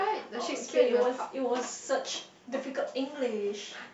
oh okay it was it was such difficult English